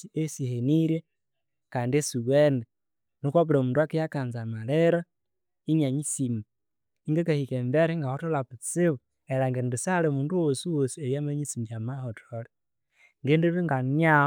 esihenirye kandi esiwene nikwa obuli mundu akibya akanzamalhira inianyisima ngakahika embere ingahothola kutsibu erilhangira indi sihali mundu ghosighosi oyuwamnyisinja amahothole. Ngendibya ingane aho